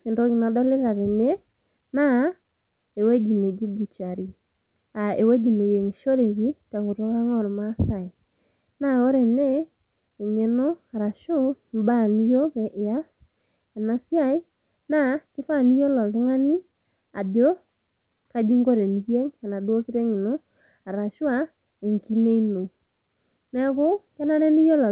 entoki nadolita tene, naa ewuoji neji butchery. Aa ewuoji neyiongishoreki kungutuk ang' oo maasai. Naa ore ene engeno arashuu imbaa niyieu niyasene siai naa kifaa niyiolo oltungani ajo kaji ingo teniyieng enaduo kiteng' ino arashuu aa enkine ino. Neeku kenare niyiolo